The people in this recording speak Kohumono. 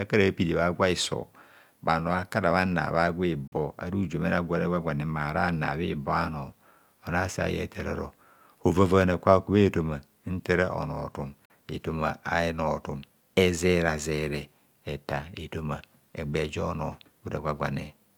kara piri bha gwa hiso bhanor akara bhana bha gwa ibor ara ijumene ara gwagwane mmarana bhibor ano orare araye aro hovavana kwa hokubha etoma ntara onortum. etoma hahenortum ezerazere hetar etoma egba jo ohor ora gwagwanne.